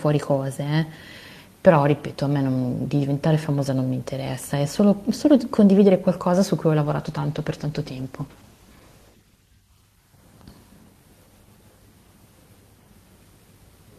fuori cose, eh. Però, ripeto, a me non- di diventare famosa non mi interessa, è solo solo condividere qualcosa su cui ho lavorato tanto per tanto tempo.